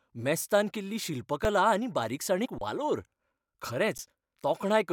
मेस्तान केल्ली शिल्पकला आनी बारिकसाणीक वालोर. खरेंच तोखणाय